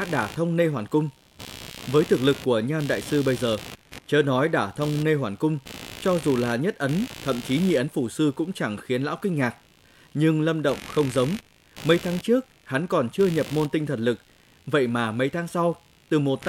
đả thông nê hoàn cung. Với thực lực của Nhan Đại Sư bây giờ, chớ nói đả thông nê hoàn cung, cho dù là nhất ấn, thậm chí nhị ấn phủ sư cũng chẳng khiến lão kinh ngạc. Nhưng Lâm Động không giống. Mấy tháng trước, hắn còn chưa nhập môn tinh thần lực. Vậy mà mấy tháng sau, từ một